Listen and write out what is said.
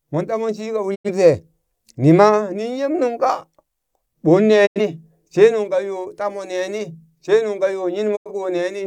monta mon shika ulin vee nima ni nyem nungkaɓon neni she nungka yo tamo neni she nungka yo nyinmo kako neni